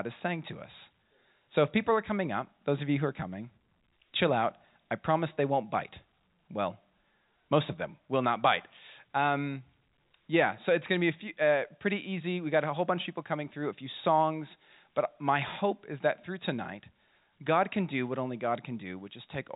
is saying to us. So, if people are coming up, those of you who are coming, chill out. I promise they won't bite. Well, most of them will not bite. Um, yeah, so it's going to be a few, uh, pretty easy. We got a whole bunch of people coming through, a few songs. But my hope is that through tonight, God can do what only God can do, which is take a